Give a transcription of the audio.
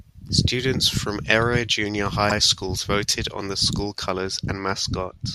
Students from area junior high schools voted on the school colors and mascot.